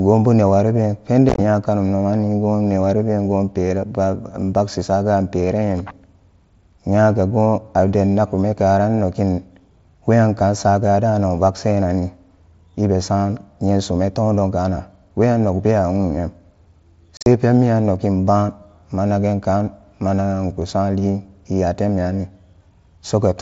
goon bo newaribeen penden nyakanum nomanni goon newarben goon peran ba nbagsi saga nperan nyam nyaga goon adennaguman karan nokin weyan kaan saga daan nog bakse nanni i be sam nyensumani tom don ka anan weyan nok bewa nwuun nyana se penmiyan nokin baan manakan kaan wa nagan nku sam lii i yatemmeran soga